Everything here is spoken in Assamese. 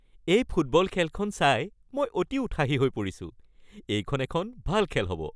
এই ফুটবল খেলখন চাই মই অতি উৎসাহী হৈ পৰিছোঁ! এইখন এখন ভাল খেল হ'ব।